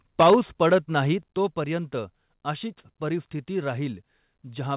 पाऊस पडत नाही तोपर्यंत अशीच परिस्थिती राहील,